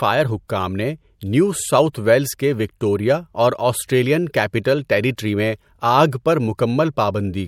fire حکام نے New South ویلزکے وکٹوریہ اور آسٹریلین کیپٹل ٹیریٹری میں آگ پر مکمل پابندی